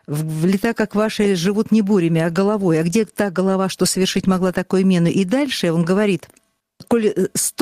В лета, как ваши, живут не бурями, а головой. А где та голова, что совершить могла такую мену? И дальше он говорит, коль э, столь,